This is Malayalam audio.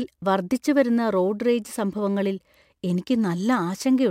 വർദ്ധിച്ചുവരുന്ന റോഡ് റേജ് സംഭവങ്ങളിൽ എനിക്ക് നല്ല ആശങ്കയുണ്ട്